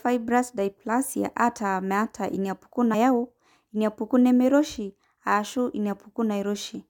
eFibrous dysplasia ataa meeta inaapuku naayau, inaapuku nemeiroshi, ashu inaapuku nairoshi.